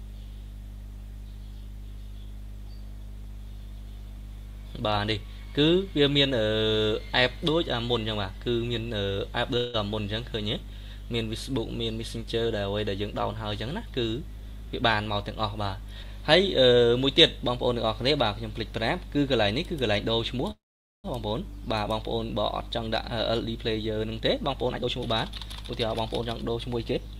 បាទនេះគឺវាមានអេបដូចអាមុនអញ្ចឹងបាទគឺមានអេបដូចអាមុនអញ្ចឹងឃើញទេមាន Facebook មាន Messenger ដែលអ្វីដែលយើង down ហើយអញ្ចឹងណាគឺវាបានមកទាំងអស់បាទហើយមួយទៀតបងប្អូនទាំងអស់គ្នាបាទខ្ញុំភ្លេចប្រាប់គឺកន្លែងនេះគឺកន្លែងដូរឈ្មោះបងប្អូនបាទបងប្អូនបើអត់ចង់ដាក់ LD player នឹងទេបងប្អូនអាចដូរឈ្មោះបានឧទាហរណ៍បងប្អូនចង់ដូរឈ្មោះគេ